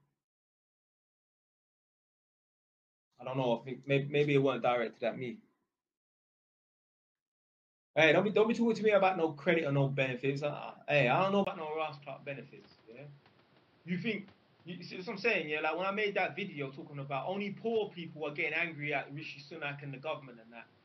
I don't know. maybe, maybe it wasn't directed at me. Hey, don't be don't be talking to me about no credit or no benefits. I, uh, hey, I don't know about no Ross Clark benefits. Yeah, you think you see what I'm saying? Yeah, like when I made that video talking about only poor people are getting angry at Rishi Sunak and the government and that